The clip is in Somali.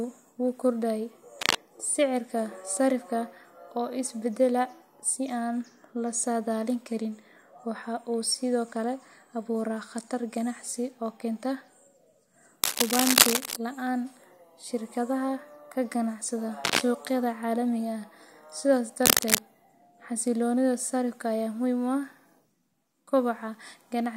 wuu kordhay. Sicirka sarrifka oo is bedbeddela si aan la saadaalin karin waxa uu sidoo kale abuuraa khatar ganacsi oo ku keenta hubanti la’aan shirkadaha ka ganacsada suuqyada caalamiga ah. Sidaas darteed, xasilloonida sarrifka ayaa muhiim u ah koboca ganacsiga